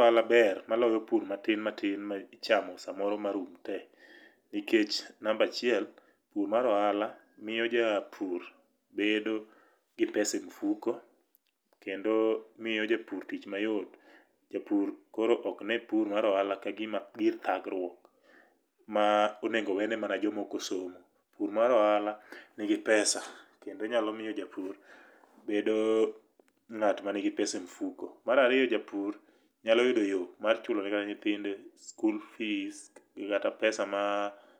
ohala ber maloyo pur matin matin ma ichamo samoro marum te nikech namba achiel, pur mar ohala miyo japur bedo gi pesa e mfuko kendo miyo japur tich mayot. Japur koro ok ne tich mar ohala ka gima gir thagruok ma onego wene mana jok mok osomo. Pur mar ohala nigi pesa kendo nyalo miyo japur bedo ng'at manigi pesa e mfuko. Mar ariyo japur nyalo yudo yo mar chulo ni kata nyithindo school fees kata pesa mapile